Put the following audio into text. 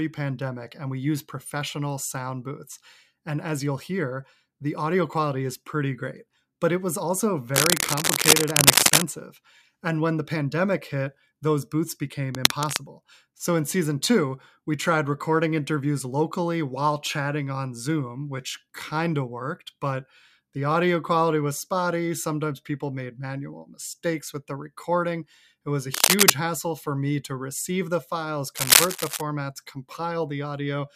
pandemic, and we used professional sound booths. And as you'll hear, the audio quality is pretty great, but it was also very complicated and expensive. And when the pandemic hit, those booths became impossible. So in season two, we tried recording interviews locally while chatting on Zoom, which kind of worked, but the audio quality was spotty. Sometimes people made manual mistakes with the recording. It was a huge hassle for me to receive the files, convert the formats, compile the audio,